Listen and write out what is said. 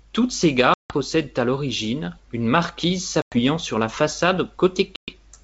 Toutes ces gares possèdent à l’origine, une marquise s’appuyant sur la façade côté quai.